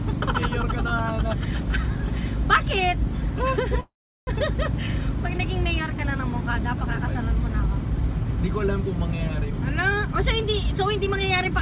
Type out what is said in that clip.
mayor ka na. Ano? Bakit? Pag naging mayor ka na ng Mungkada, pakakasalan mo na ako. Hindi ko alam kung mangyayari yun. Ano? O oh, so hindi, so hindi mangyayari